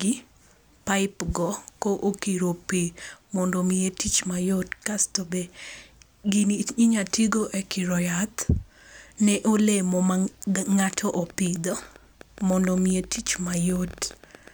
gi pipe go ka okiro pii mondo omiye tich mayot. Kaito be gini inya tii go e kiro yath ne olemo ma ngato opidho mondo omiye tich mayot,